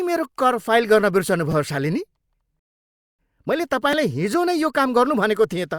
मेरो कर फाइल गर्न बिर्सनुभयो, शालिनी? मैले तपाईँलाई हिजो नै यो काम गर्नु भनेको थिएँ त।